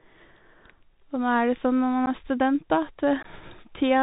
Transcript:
Og nå er det sånn når man er student, da, at tida